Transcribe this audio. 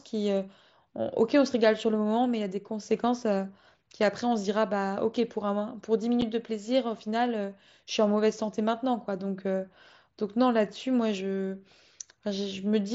qui. euh, on- ok, on se régale sur le moment, mais il y a des conséquences euh, qui après on se dira, bah ok, pour, un, pour 10 minutes de plaisir, au final, euh, je suis en mauvaise santé maintenant, quoi. Donc, euh, donc non, là-dessus, moi je, enfin, je, je me dis